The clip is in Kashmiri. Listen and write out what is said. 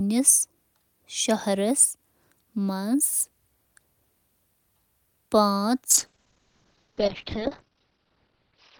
ہُنٛد قۭمَت ترٕہ ہتھ